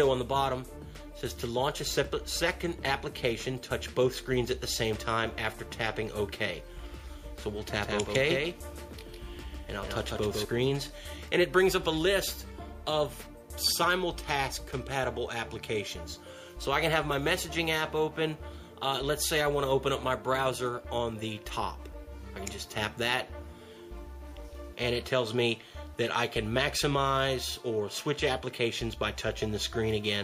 on the bottom. It says to launch a separate second application, touch both screens at the same time after tapping OK. So we'll tap OK and I'll touch both screens. And it brings up a list of simultask compatible applications. So I can have my messaging app open. Uh, let's say I want to open up my browser on the top. I can just tap that and it tells me that I can maximize or switch applications by touching the screen again.